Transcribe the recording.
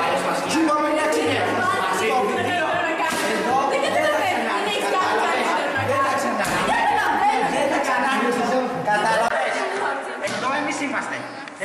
Τι μια δεν Εδώ εμείς είμαστε.